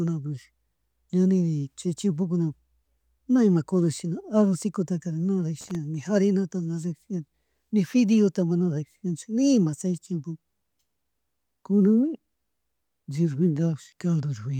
chaykunawa ña nini chay chimpokunaka na ima kunanshina arroz seco na rickshini, ni harrinata na ricshini ni fideota mana rickshickanchik nima chay chimpuka kunanmi, derepente apashkawan